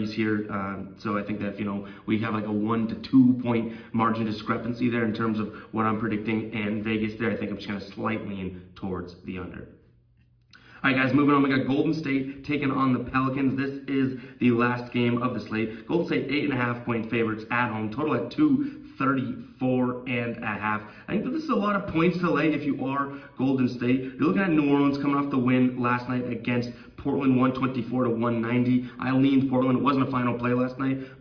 here. Um, so I think that, you know, we have like a one to two point margin discrepancy there in terms of what I'm predicting and Vegas there. I think I'm just going to slightly lean towards the under. All right, guys, moving on. We got Golden State taking on the Pelicans. This is the last game of the slate. Golden State, eight and a half point favorites at home. Total at 234 and a half. I think that this is a lot of points to lay if you are Golden State. You're looking at New Orleans coming off the win last night against Portland 124 to 190. I leaned Portland. It wasn't a final play last night,